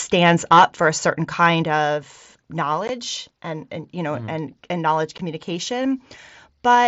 stands up for a certain kind of knowledge and, and you know mm-hmm. and, and knowledge communication but